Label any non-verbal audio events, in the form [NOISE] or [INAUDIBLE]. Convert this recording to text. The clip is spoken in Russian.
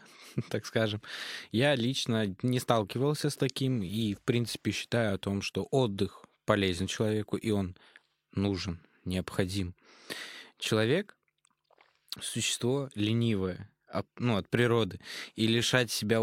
[LAUGHS] так скажем. Я лично не сталкивался с таким и, в принципе, считаю о том, что отдых полезен человеку, и он нужен, необходим. Человек — существо ленивое, ну, от природы. И лишать себя